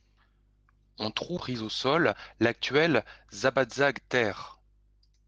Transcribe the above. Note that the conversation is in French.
On trouve emprise au sol l'actuelle Szabadság tér.